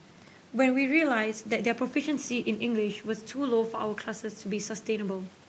but we realised that their proficiency in English was too low for our classes to be sustainable